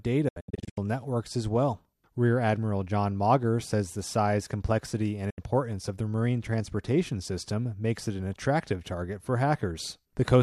data and digital networks as well. Rear Admiral John Mauger says the size, complexity, and importance of the marine transportation system makes it an attractive target for hackers. The Coast